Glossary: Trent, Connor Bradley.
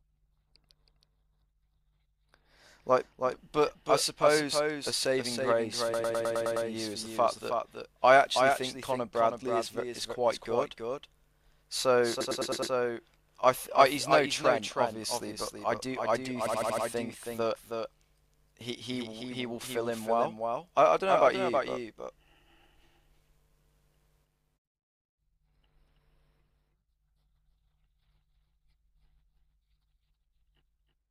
like but I suppose a saving grace for you is the fact that I actually think Connor Bradley is is quite good. So I, th- I he's no Trent obviously, but I do I do think that he he will, he will fill in well. I, I don't know about you, but